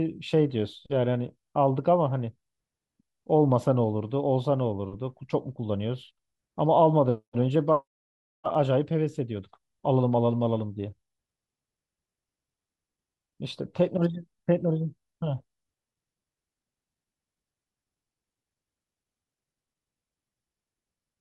şey diyoruz. Yani hani aldık ama hani olmasa ne olurdu? Olsa ne olurdu? Çok mu kullanıyoruz? Ama almadan önce ba- acayip heves ediyorduk. Alalım alalım alalım diye. İşte teknoloji teknoloji Heh,